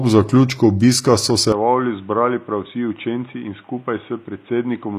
Ob zaključku obiska so se v avli zbrali prav vsi učenci in skupaj s predsednikom